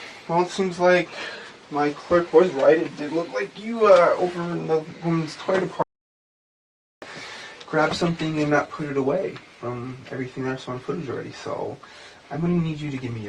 well it seems like my clerk was right. It did look like you, uh, over in the women's toy department, grab something and not put it away from everything that I saw in footage already. So I'm going to need you to give me your